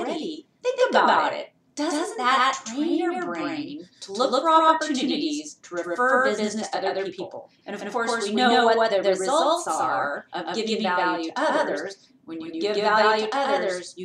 already, think about it. Doesn't that train your brain to look for opportunities to refer business to other people? And of course, we know what the results are of giving value to others. When you give value to others,